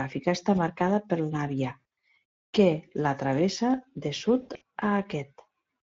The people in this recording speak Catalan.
està marcada pel Navia que la travessa de sud a aquest.